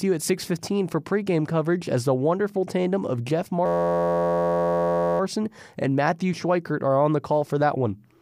at 6:15 for pregame coverage as the wonderful tandem of Jeff Marson and Matthew Schweikert are on the call for that one.